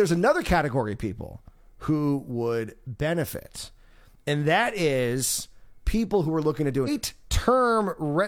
there's another category of people who would benefit, and that is people who are looking to doing rate term rent